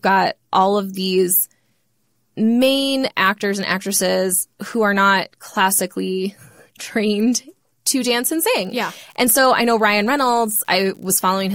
got all of these main actors and actresses who are not classically trained to dance and sing. Yeah. And so I know Ryan Reynolds, I was following